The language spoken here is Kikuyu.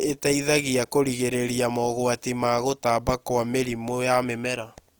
ĩteithagia kũgirĩrĩria mogũati ma gũtamba kũa mĩrimũ ya mĩmera.